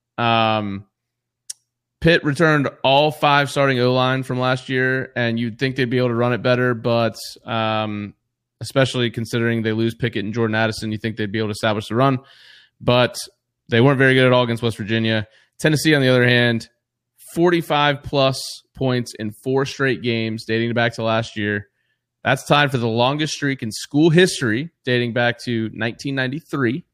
Um, Pitt returned all five starting O line from last year, and you'd think they'd be able to run it better, but um, especially considering they lose Pickett and Jordan Addison, you think they'd be able to establish the run, but they weren't very good at all against West Virginia. Tennessee, on the other hand, 45 plus points in four straight games dating back to last year. That's tied for the longest streak in school history dating back to 1993.